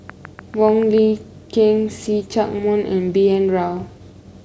Wong Lin Ken See Chak Mun and B N Rao